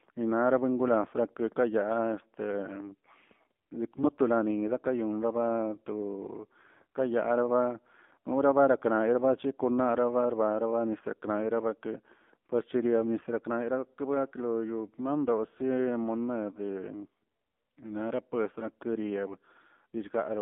Ninara buengolasa kekayaa este dek motolani yonraba to kayaaraba noraba kaneraba chekonara rarba naba nesi rkanebra, par cheri chenibyanisakə erak kabakloyok mandosii monedi nara pues rakeria dillꞌgaro